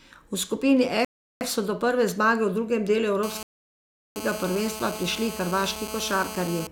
V skupini F so do prve zmage v drugem delu evropskega prvenstva prišli hrvaški košarkarji.